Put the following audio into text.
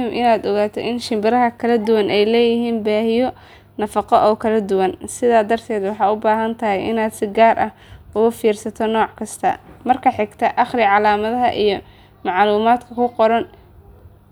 inaad ogaato in shinbiraha kala duwan ay leeyihiin baahiyo nafaqo oo kala duwan, sidaa darteed waxaad u baahan tahay inaad si gaar ah ugu fiirsato nooc kasta. Marka xigta, akhri calaamadaha iyo macluumaadka ku qoran